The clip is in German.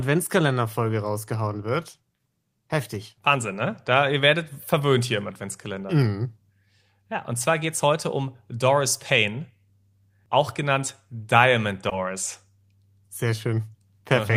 Adventskalenderfolge rausgehauen wird, heftig. Wahnsinn, ne? Da, ihr werdet verwöhnt hier im Adventskalender. Mhm. Ja, und zwar geht es heute um Doris Payne, auch genannt Diamond Doris. Sehr schön. Perfekt.